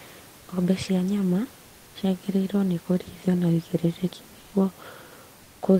Ng'ombe cia nyama ciagĩrĩirwo nĩ kũrĩithio na ũigĩrĩrĩki nĩguo